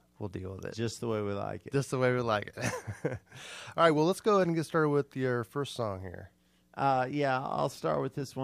We'll deal with it. Just the way we like it. Just the way we like it. All right. Well, let's go ahead and get started with your first song here. Uh, yeah, I'll start with this